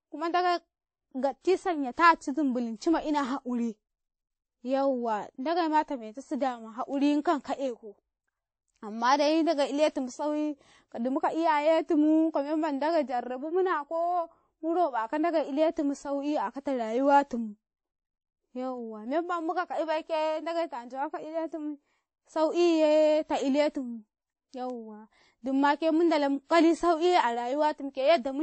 kumandagai gaɗti sanyataci zumbulunci ma ina haquri yawwa ndagai ma tame cisi dama ha'urinkam ka eko ammadai ndagai iletum sau'i ka dumu ka 'yayetum, ka memman ndagai jarabumunakau mu roɓa kandagai iletum mu sau'i a kata rayuwatum, yawwa memmam muka 'ka'ibai, ke ndagai tan jawaka inatum sau'iye talletum, yawwa dumma kemun dalamukali sau'i a rayuwatum ke yadda